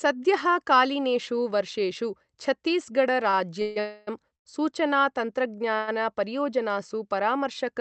सद्यःकालीनेषु वर्षेषु छत्तीसगढ राज्यं सूचना तन्त्रज्ञान परियोजनासु परामर्शक